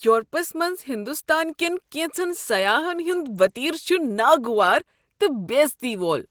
Europe's منٛز ہندوستان کٮ۪ن کینٛژن سیاحن ہنٛد وتیرٕ چھ ناگوار تہٕ بیزتی وول ۔